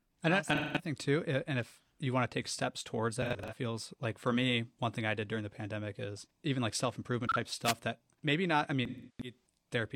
And awesome. another thing too, and if you want to take steps towards that, or that feels like for me, one thing I did during the pandemic is even like self improvement type stuff that maybe not. I mean, if you need therapy,